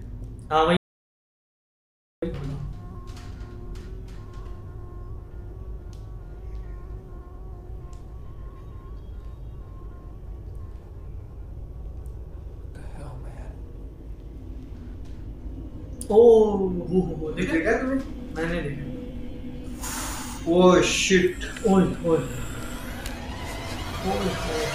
हाँ वही वही खुला ओ वो वो मैंने देखा ओ शिट ओए ओए ओए